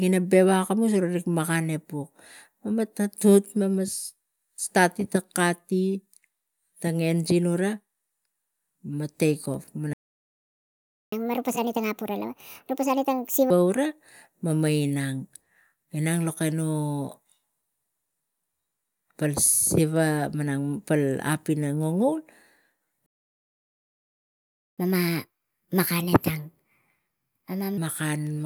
ngina beva akamus uva rik makan epuk mem tatut mema atuk tapangai ta kati tang masin mema rupisani tang siva eh mema inang lokam pal siva ina ngangaul eh mema makan etang.